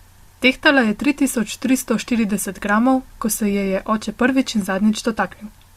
Tehtala je tri tisoč tristo štirideset gramov, ko se je je oče prvič in zadnjič dotaknil.